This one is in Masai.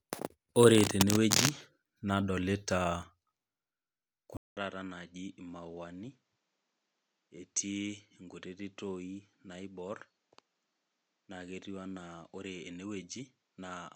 Ore tene wueji nadolita kuna taata naaji imauani, etii taata i kutitik toi naiboor, naa ketiu anaa ore ene wueji, naa